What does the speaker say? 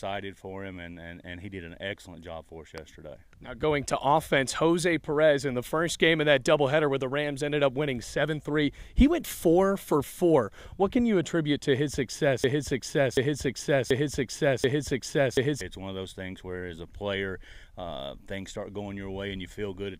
excited for him, and, and, and he did an excellent job for us yesterday. Now, going to offense, Jose Perez in the first game of that doubleheader where the Rams ended up winning 7 3, he went four for four. What can you attribute to his success It's one of those things where, as a player, uh, things start going your way and you feel good at